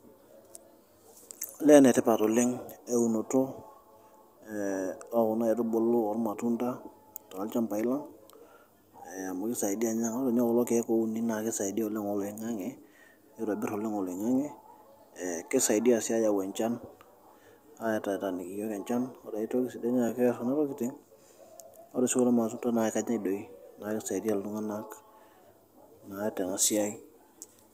Olee enetipat oleng' eunoto oonkuna aitubulu ormatunda tolchambai lang' ee amu kisaidia ore ninye kulo keek ouninaa kisaidia too mbaa oling'ang'e itobirr oloing'ang'e ee kisaidia sii aayau enchan aitataaniki iyiook enchan ore ai toki sidai naas kuna tokitin ore ake sii irmatunda naa kenyai tooi neeku kisaidia iltung'anak naa tena siai